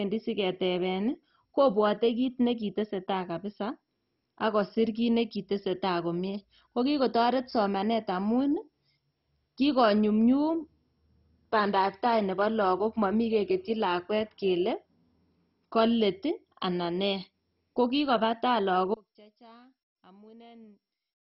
siketeben obwote kit nekitesetai kabisa ak kosir kit nekitesetai komie. Kokitoret somanet amun kikonyumnyum bandaptai nebo logok, momi keketyi lakwet kele kolet ii ana nee. Kokikoba tai logok